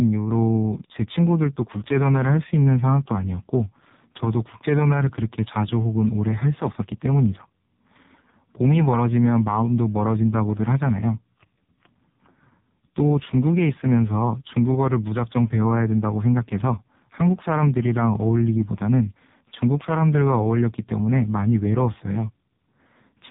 이유로 제 친구들도 국제 전화를 할 수 있는 상황도 아니었고 저도 국제 전화를 그렇게 자주 혹은 오래 할 수 없었기 때문이죠. 몸이 멀어지면 마음도 멀어진다고들 하잖아요. 또 중국에 있으면서 중국어를 무작정 배워야 된다고 생각해서 한국 사람들이랑 어울리기보다는 중국 사람들과 어울렸기 때문에 많이 외로웠어요.